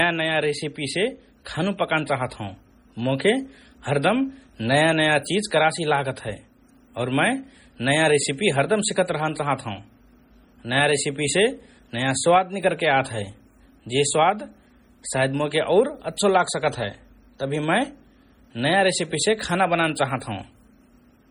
नया–नया रेसिपीसे खानु पकान चाहत हओं । मोके हरदम नया–नया चिज करासि लागत हए । और मए नया रेसिपी हरदम सिखत रहन चाहत हओं । नया रेसिपीसे नया स्वाद निकरके आत हए । जो स्वाद सायद मोके और अच्छो लग सकत हए । तभि मए नया रेसिपीसे खाना बनान चाहत हओं ।